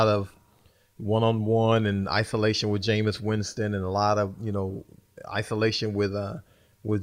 of one on one and isolation with Jameis Winston and a lot of you know isolation with uh with